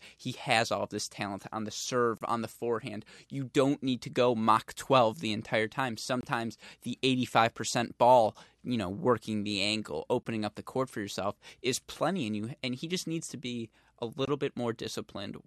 he has all of this talent on the serve, on the forehand. You don't need to go Mach 12 the entire time. Sometimes the 85% ball you know working the angle opening up the court for yourself is plenty in you and he just needs to be a little bit more disciplined